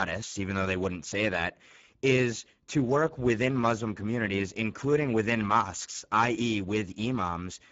jihadists, even though they wouldn't say that, is to work within Muslim communities, including within mosques, i.e., with imams,